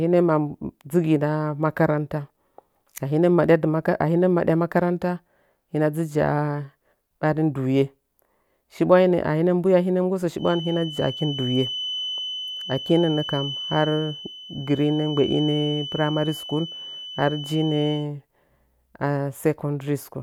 hɨne na dzɨgɨnə a makaranta a hinəm dɨ ahinəm maɗya a makaranta hɨna dzɨ ja'a ɓarin duye. Shibwai a hɨnəm mbuya hɨnəm nggosə shibwan hina dəkin duye aki nə kam har gɨrinə mbə'inə primary school har jinə a secondary school